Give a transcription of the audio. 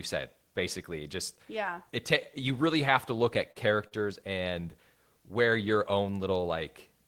said. Basically, it just yeah, it ta- you really have to look at characters and where your own little like